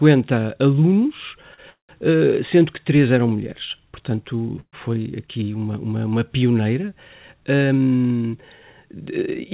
alunos, eh, sendo que três eram mulheres. Portanto, foi aqui uma, uma, uma pioneira. Ehm,